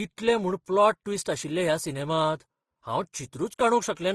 कितले म्हूण plot twist आशिल्ले ह्या सिनेमांत! हांव चित्रूच काडूंक शकलेंना.